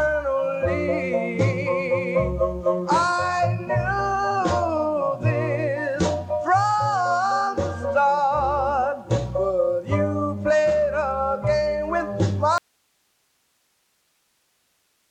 eternally.